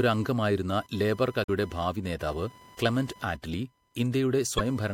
ഒരു അംഗമായിരുന്ന ലേബർ കക്ഷിയുടെ ഭാവി നേതാവ്, ക്ലെമന്റ് ആറ്റ്ലി, ഇന്ത്യയുടെ സ്വയംഭരണത്തിനായി